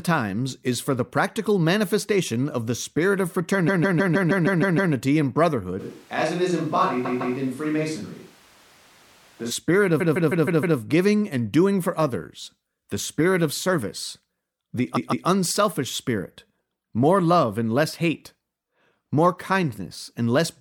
times is for the practical manifestation of the spirit of fraternity and brotherhood as it is embodied in Freemasonry. The spirit of giving and doing for others, the spirit of service, the unselfish spirit, more love and less hate, more kindness and less